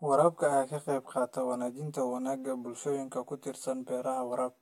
Waraabka ayaa ka qayb qaata wanaajinta wanaagga bulshooyinka ku tiirsan beeraha waraabka.